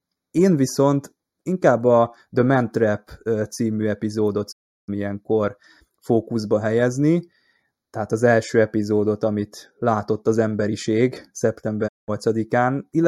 Én viszont inkább a The Man Trap című epizódot ilyenkor fókuszba helyezni, tehát az első epizódot, amit látott az emberiség szeptember 8-án,